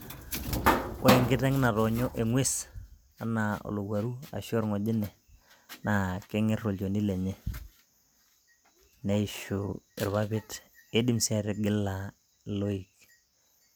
Ore enkiteng' natoonyo eng'ues enaa olowuaru ashu orng'ojine naa keng'err olchoni lenye neishu irpapit, keidim sii atigila ilooik